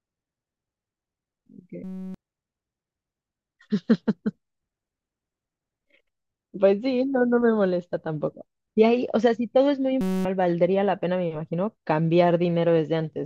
ok. Pues sí, no, no me molesta tampoco. Y ahí, o sea, si todo es muy informal, valdría la pena, me imagino, cambiar dinero desde antes,